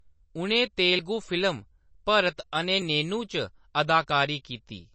उʼनें तेलुगु फिल्म भरत अने नेनु च अदाकारी कीती।